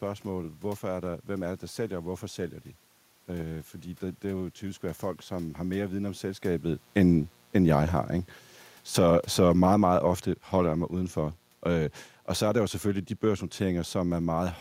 spørgsmål, hvorfor er der, hvem er det, der sælger, og hvorfor sælger de? Øh, fordi det, det er jo typisk være folk, som har mere viden om selskabet, end, end jeg har. Ikke? Så, så meget, meget ofte holder jeg mig udenfor Øh, og så er der jo selvfølgelig de børsnoteringer, som er meget